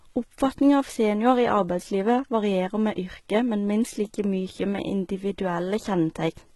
Oppfatninga av seniorar i arbeidslivet varierer med yrke, men minst like mykje med individuelle kjenneteikn.